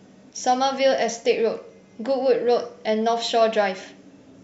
Sommerville Estate Road Goodwood Road and Northshore Drive